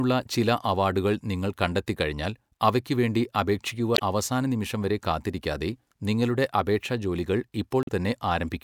ചില അവാർഡുകൾ നിങ്ങൾ കണ്ടെത്തി കഴിഞ്ഞാൽ, അവയ്ക്കുവേണ്ടി അപേക്ഷിക്കുവാൻ അവസാന നിമിഷം വരെ കാത്തിരിക്കാതെ, നിങ്ങളുടെ അപേക്ഷാജോലികൾ ഇപ്പോൾത്തന്നെ ആരംഭിക്കുക.